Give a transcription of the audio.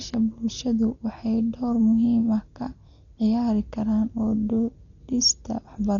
bulshadu waxay door muhiim ah ka ciyaari karaan u doodista